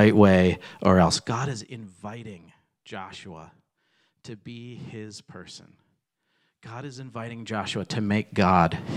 way or else. God is inviting Joshua to be his person. God is inviting Joshua to make God